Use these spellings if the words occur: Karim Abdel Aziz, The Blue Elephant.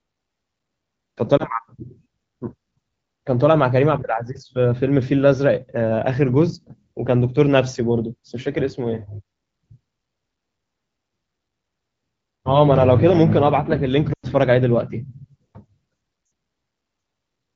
فطالع كان طالع مع كريم عبد العزيز في فيلم الفيل الازرق آه، اخر جزء وكان دكتور نفسي برضه بس مش فاكر اسمه ايه اه ما انا لو كده ممكن ابعت لك اللينك روح اتفرج عليه دلوقتي